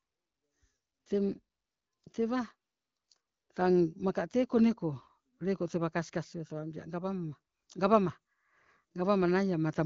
Teng tewa tang maka tee koneko leko tewa kaskasio tababia gawamma gawama, gawama naiama